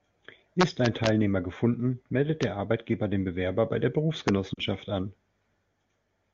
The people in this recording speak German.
Ist ein Teilnehmer gefunden, meldet der Arbeitgeber den Bewerber bei der Berufsgenossenschaft an.